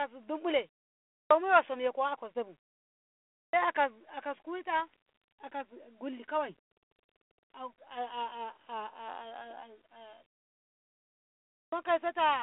akas dunqule yomu yo somye kuwa a kosebu a kas akas kuita a kas gulli kawai Amma kauso taa